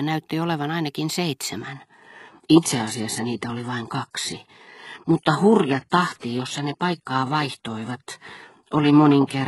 näytti olevan ainakin seitsemän. Itse asiassa niitä oli vain kaksi, mutta hurja tahti, jossa ne paikkaa vaihtoivat, oli